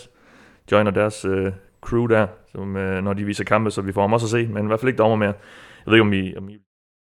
joiner deres øh, crew der, som, øh, når de viser kampe, så vi får ham også at se, men i hvert fald ikke dommer mere. Jeg ved ikke, om I, om I vil tilføje noget